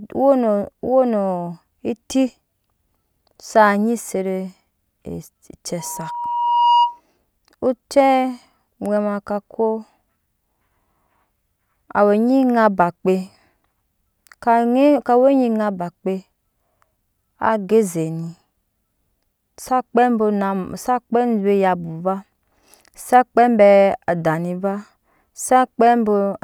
wono wono eti sa nyi set we ece zak ocɛ wɛ ma kako awe anyi daiaba kpe ke ŋe awe nyi ŋai abakee ka ge ze ni sa kpe bo nama sa kpa abe eyabo ba s kpe abɛ a daa ni ba sa kpɛ abo